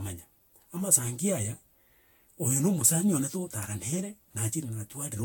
Amasangi aya, oyo na omosani one togotara nere, nachire natwarire